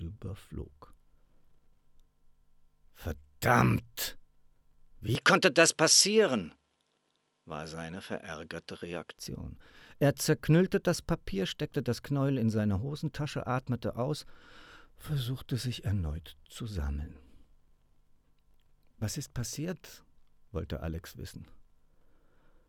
überflog. Verdammt! Wie konnte das passieren? war seine verärgerte Reaktion. Er zerknüllte das Papier, steckte das Knäuel in seine Hosentasche, atmete aus, versuchte sich erneut zu sammeln. Was ist passiert? wollte Alex wissen.